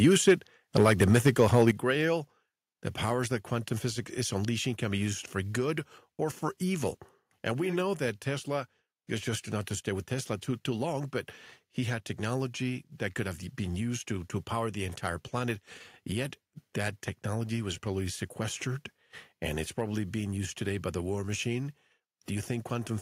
use it, and like the mythical Holy Grail, the powers that quantum physics is unleashing can be used for good or for evil. And we know that Tesla, it's just not to stay with Tesla too too long, but he had technology that could have been used to to power the entire planet. Yet that technology was probably sequestered, and it's probably being used today by the war machine. Do you think quantum